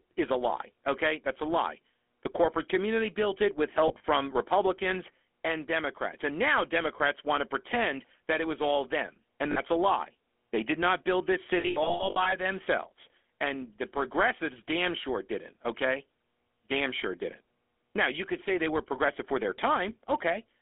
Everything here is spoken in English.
is a lie. Okay, that's a lie. The corporate community built it with help from Republicans and Democrats. And now Democrats want to pretend that it was all them. And that's a lie. They did not build this city all by themselves. And the progressives damn sure didn't, okay? Damn sure didn't. Now, you could say they were progressive for their time, okay?